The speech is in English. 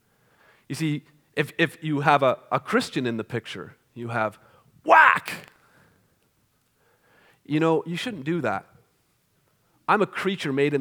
You see, if, if you have a, a Christian in the picture, you have whack. You know, you shouldn't do that. I'm a creature made in